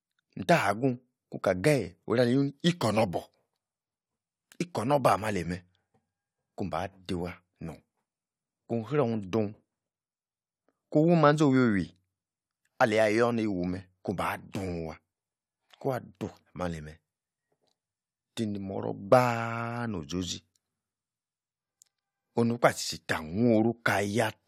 nta-ha-guh kun-ka oru-aleini-yu-nini ikor-nor-bor, ikor-nor-bor ah-meh=ali-meh, kun-ba dei wa nuhn, kun hron dun, kun-wui mazi owio-wui aleyi ayor nei-wu meh kuba dun-wah kuan-dun mali-meh, ti-ni moror kpaaah no-zozi onu-kpa-tchi-tchi tah! nuhn-woru kaya-ta